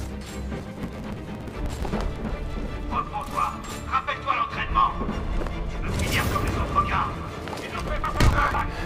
Reprends-toi Rappelle-toi l'entraînement Tu veux finir comme les autres gars Et ne fais pas peur,